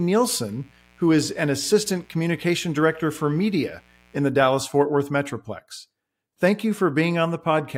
Nielsen, who is an Assistant Communication Director for Media in the Dallas Fort Worth Metroplex. Thank you for being on the podcast.